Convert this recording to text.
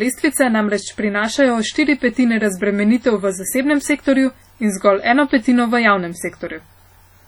lestvice namreč prinašajo štiri petine razbremenitev v zasebnem sektorju in zgolj eno petino v javnem sektorju.